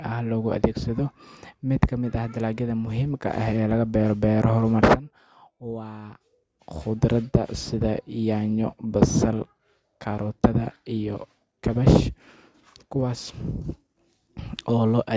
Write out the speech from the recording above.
ah loo adeegsado. Mid ka mid ah dalagyada muhiimka ah ee laga beero beero horumarsan waa khudaarta sida yaanyo, basal, karootada, iyo kaabash, kuwaas oo loo